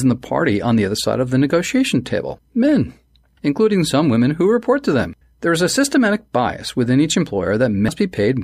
in the party on the other side of the negotiation table men, including some women who report to them. There is a systematic bias within each employer that men must be paid